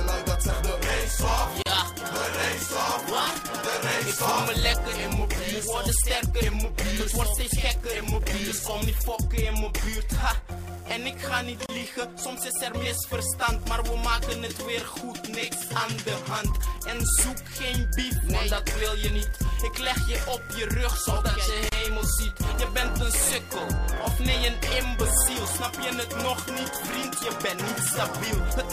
lekker in mijn buurt. Worden sterker in mijn buurt. Het wordt steeds gekker in mijn buurt. Dus kom niet fokken in mijn buurt. Ha. En ik ga niet liegen, soms is er misverstand Maar we maken het weer goed, niks aan de hand En zoek geen beef, want dat wil je niet Ik leg je op je rug, zodat je hemel ziet Je bent een sukkel nee een imbeciel Snap je het nog niet vriend, je bent niet stabiel Het